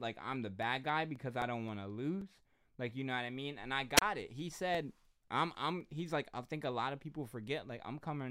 like I'm the bad guy because I don't want to lose. Like you know what I mean? And I got it. He said I'm I'm he's like I think a lot of people forget like I'm coming